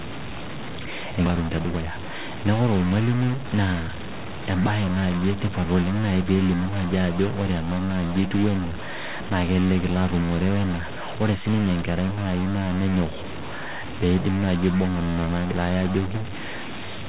Enkerai atum tedukuya neeku ore ormwalimui naa embaye naji etipat oleng peelimuni naaji ajo ore naa nji etiu wena naa kelelek nai ilo atumore wena ore siiniye nai naa nenyok peedim nai aibung'a nena naagirai ajoki